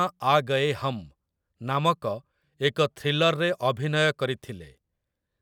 ଆ ଗଏ ହମ୍' ନାମକ ଏକ ଥ୍ରୀଲର୍‌ରେ ଅଭିନୟ କରିଥିଲେ,